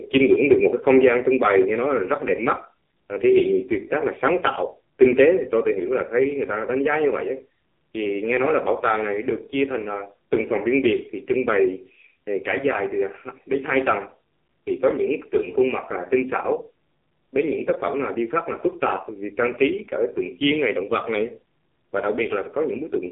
chiêm ngưỡng được một cái không gian trưng bày nghe nói là rất đẹp mắt à, thể hiện tuyệt tác là sáng tạo kinh tế thì tôi tìm hiểu là thấy người ta đánh giá như vậy ấy. Thì nghe nói là bảo tàng này được chia thành à, từng phòng riêng biệt thì trưng bày à, trải dài từ hai- đến hai tầng thì có những tượng khuôn mặt là tinh xảo đến những tác phẩm là điêu khắc là phức tạp thì trang trí cả tượng chim này động vật này và đặc biệt là có những bức tượng